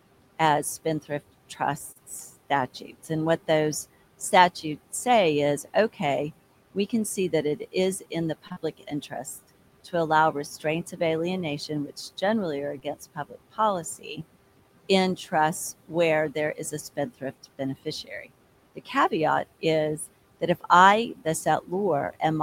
as spendthrift trust statutes. And what those statute say is okay, we can see that it is in the public interest to allow restraints of alienation, which generally are against public policy, in trusts where there is a spendthrift beneficiary. The caveat is that if I, the settlor, am also